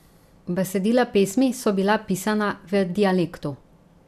Besedila pesmi so bila pisana v dialektu.